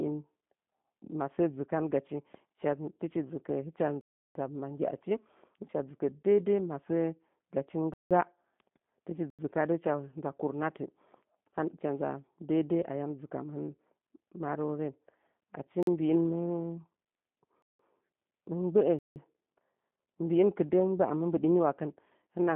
mbi’in mabəə dzɨkan gachi “htch – tɨdi dzɨcja htcha nza ma nggya’achi hɨchi dzɨkadɨ htcha nza kurnadti htcha nza dede, ma səə dzɨkamin marorein achi mbi’in “mɨ mt gbə’ə mbi’in kɨdəh gba’a mɨ mɓidi ngi wankɨn hɨnəa